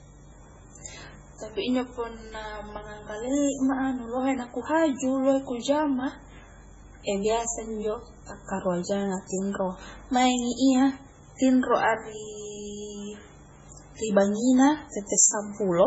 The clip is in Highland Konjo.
Tapi injo punna mangang kalilli ma a nah nu lohe na kuhaju, lohe ku jama biasa njo takkarua jang a tinro, maingi iya tinro a ri, ri bangina tette sampulo,